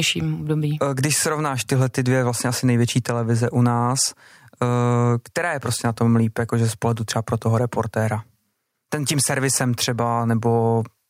pozdějším období. Eh, když srovnáš tyhle ty dvě vlastně asi největší televize u nás, která je prostě na tom líp, jakože z pohledu třeba pro toho reportéra? Ten tím servisem třeba, nebo